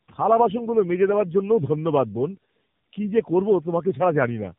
থালা বাসনগুলো মেজে দেওয়ার জন্যও ধন্যবাদ, বোন। কী যে করবো তোমাকে ছাড়া জানি না।